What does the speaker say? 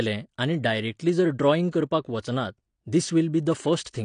केलें आनी डायरेक्टली जर ड्रॉइंग करपाक वचनात, this will be the first thing